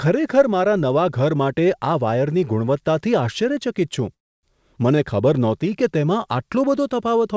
ખરેખર મારા નવા ઘર માટે આ વાયરની ગુણવત્તાથી આશ્ચર્યચકિત છું. મને ખબર નહોતી કે તેમાં આટલો બધો તફાવત